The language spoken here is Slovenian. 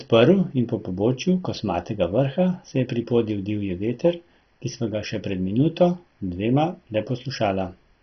odprl in po pobočju Kosmatega vrha se je pripodil divji veter, ki sva ga še pred minuto, dvema le poslušala.